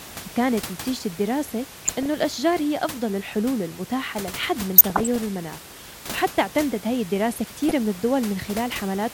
وكانت نتيجة الدراسة أنه الأشجار هي أفضل الحلول المتاحة للحد من تغير المناخ وحتى اعتمدت هي الدراسة كثير من الدول من خلال حملات